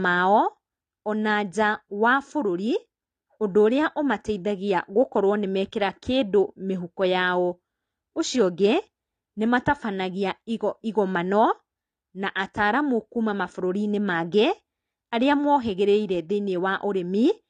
mao ona nja wa bũrũri ũndu ũrĩa ũmatheithagia gũkorwo nĩ mekĩra kĩndũ mĩhuko yao .Ũcio ũngĩ, nĩ matabanagia igomano , na ataramu kuuma mabũrũri-inĩ mangĩ, arĩa mohĩgĩrĩire thĩiniĩ wa ũrĩmi